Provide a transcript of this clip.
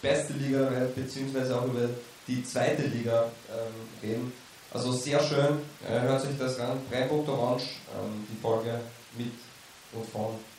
beste Liga der Welt, beziehungsweise auch über die zweite Liga ähm, reden. Also sehr schön, äh, hört euch das ran. Brennpunkt Orange, ähm, die Folge mit und von